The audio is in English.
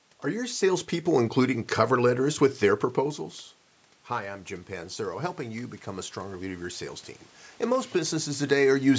Are your salespeople including cover letters with their proposals? Hi, I'm Jim Pancero, helping you become a stronger leader of your sales team. And most businesses today are using